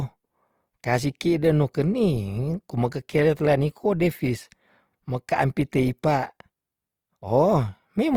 kasiki de no keni kumakekeret lani ko devis mo ka ampit teipa ohh